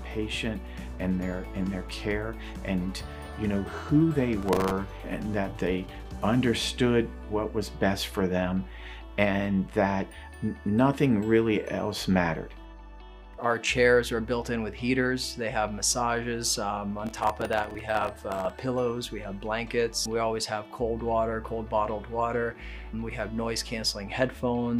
patient and their and their care and you know who they were and that they understood what was best for them and that nothing really else mattered. Our chairs are built in with heaters. They have massages. Um, on top of that, we have uh, pillows, we have blankets. We always have cold water, cold bottled water. We have noise canceling headphones.